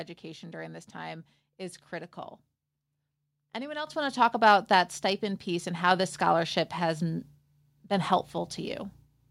education during this time is critical. Anyone else want to talk about that stipend piece and how this scholarship has been helpful to you?